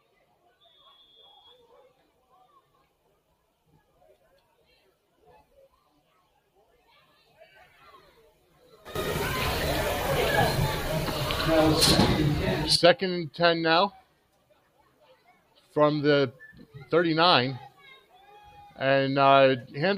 second and ten. now from the 39. And uh,